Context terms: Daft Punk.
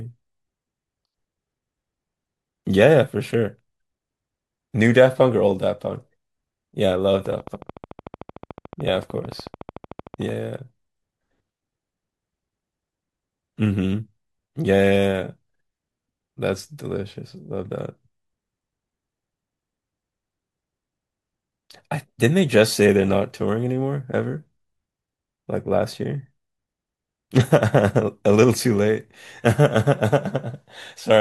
Yeah, yeah, for sure. New Daft Punk or old Daft Punk? Yeah, I love Daft Punk. Yeah, of course. Yeah. hmm Yeah, Mm-hmm. Yeah, yeah, yeah. that's delicious. Love that. I didn't they just say they're not touring anymore ever? Like last year? A little too late. Sorry,